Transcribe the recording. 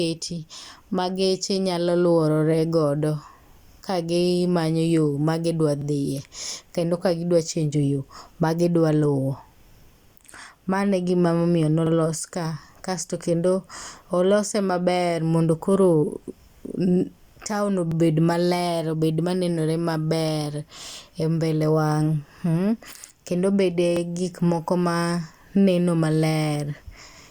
oketi ma geche nyalo luorore godo ka gimanyo yo magidwadhiye. Kendo ka gidwa change yo ma gidwa luwo.